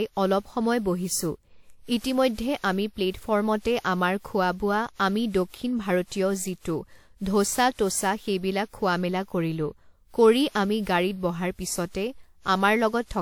অলপ সময় বহিছো ইতিমধ্যে আমি প্লেটফৰ্মতে আমাৰ খোৱা বোৱা আমি দক্ষিণ ভাৰতীয় যিটো ধোচা টোচা সেইবিলাক খোৱা মেলা কৰিলোঁ কৰি আমি গাড়ীত বহাৰ পিছতে আমাৰ লগত